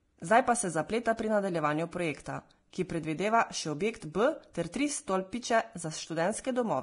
Zdaj pa se zapleta pri nadaljevanju projekta, ki predvideva še objekt B ter tri stolpiče za študentske domove.